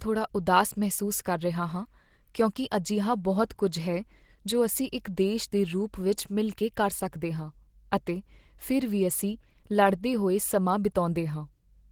ਥੋੜ੍ਹਾ ਉਦਾਸ ਮਹਿਸੂਸ ਕਰ ਰਿਹਾ ਹਾਂ ਕਿਉਂਕਿ ਅਜਿਹਾ ਬਹੁਤ ਕੁੱਝ ਹੈ ਜੋ ਅਸੀਂ ਇੱਕ ਦੇਸ਼ ਦੇ ਰੂਪ ਵਿੱਚ ਮਿਲ ਕੇ ਕਰ ਸਕਦੇ ਹਾਂ, ਅਤੇ ਫਿਰ ਵੀ ਅਸੀਂ ਲੜਦੇ ਹੋਏ ਸਮਾਂ ਬਿਤਾਉਂਦੇ ਹਾਂ।